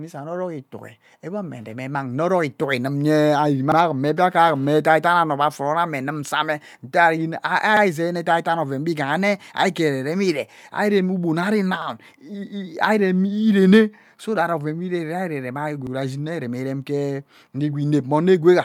isa nno rokhe itugi ewame nremi igham nne orok itugi nnume nyee ereme aghuwu mme biakak anyum mme edaidan ano gbe aforone nnime wu same ntaa yene aii zeinah edaidan oven gbe ighaha mme ari ghererem ivee arirem ugbon ari now eeee iremme ireene so that ovenwe irererem irerem igwood ishin nne areme irem kee nghe inep mmee onoe ghega